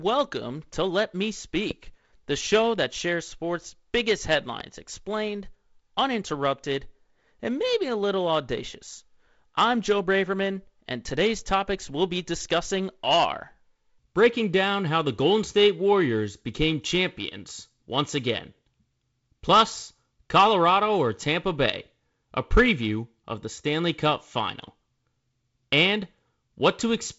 welcome to Let Me Speak, the show that shares sports' biggest headlines explained, uninterrupted, and maybe a little audacious. I'm Joe Braverman, and today's topics we'll be discussing are breaking down how the Golden State Warriors became champions once again, plus Colorado or Tampa Bay, a preview of the Stanley Cup final, and what to